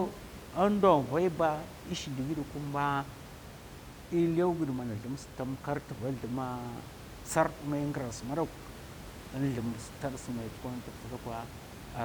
a ndo an vai ba è shidghid kumba è lèw mana gid thums tamkar tva thumma tsard man è ngara sdok in thums stad è tskwan tap sdakwa